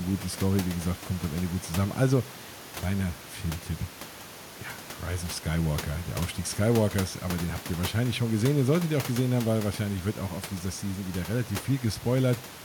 gut. Die Story, wie gesagt, kommt am Ende gut zusammen. Also, kleiner Filmtipp ja, Rise of Skywalker, der Aufstieg Skywalkers, aber den habt ihr wahrscheinlich schon gesehen, den solltet ihr auch gesehen haben, weil wahrscheinlich wird auch auf dieser Season wieder relativ viel gespoilert.